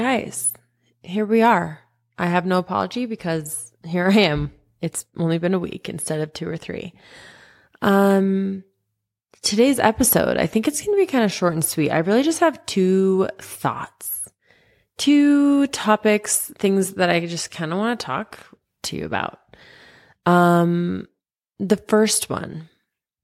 guys, here we are. I have no apology because here I am. It's only been a week instead of two or three. Um today's episode, I think it's going to be kind of short and sweet. I really just have two thoughts. Two topics, things that I just kind of want to talk to you about. Um the first one